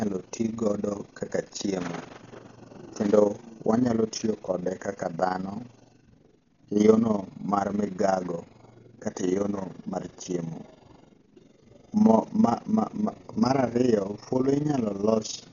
inyalo tii godo kaka chiemo, kendo wanyalo tiyo kode kaka dhano, yo no mar migago, kata yo no mar chiemo. Mar ariyo, fulu inyalo los